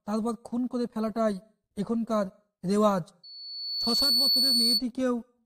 তারপর খুন করে ফেলাটাই এখনকার রেওয়াজ ছ সাত বছরের মেয়েটিকেও